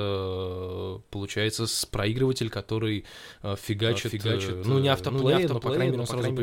э, получается проигрыватель, который э, фигачит, ну не автоплея, но по крайней мере он сразу